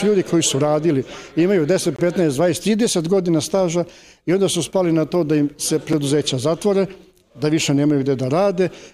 ljudi koji su radili, imaju 10, 15, 20, 30 godina staža i onda su spali na to da im se preduzeća zatvore, da više nemaju gde da rade